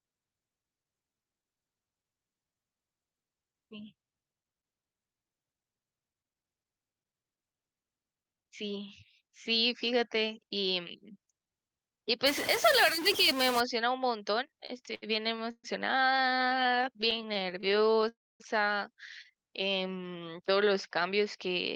sí, sí, sí, fíjate. Y, y pues eso, la verdad es que me emociona un montón. Estoy bien emocionada, bien nerviosa. em, todos los cambios que,